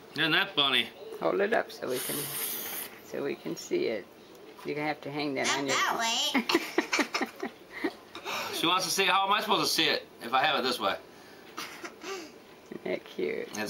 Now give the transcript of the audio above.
Isn't that funny? Hold it up so we can so we can see it. You're gonna have to hang that Not on your. That way. she wants to see. How am I supposed to see it if I have it this way? Isn't that cute? That's